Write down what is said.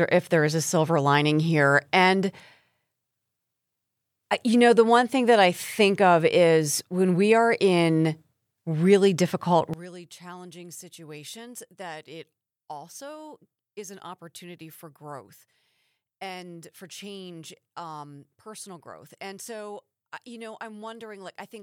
there if there is a silver lining here, and uh, you know, the one thing that I think of is when we are in really difficult, really challenging situations, that it also is an opportunity for growth and for change, um, personal growth, and so uh, you know, I'm wondering, like, I think